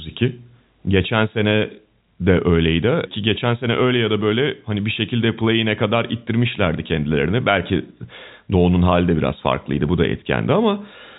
Geçen sene de öyleydi. Ki geçen sene öyle ya da böyle hani bir şekilde play'ine kadar ittirmişlerdi kendilerini. Belki Doğu'nun hali de biraz farklıydı. Bu da etkendi ama